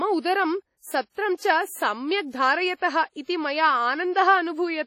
उदरं, सत्रं च सम्यक् धारयतः इति मया आनन्दः अनुभूयते।